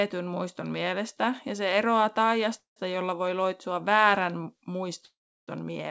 muiston mielestä, ja se eroaa taajasta, jolla voi loitsua väärän muiston